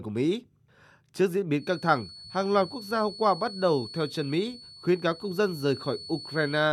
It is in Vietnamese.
của Mỹ. Trước diễn biến căng thẳng, hàng loạt quốc gia hôm qua bắt đầu theo chân Mỹ khuyến cáo công dân rời khỏi Ukraine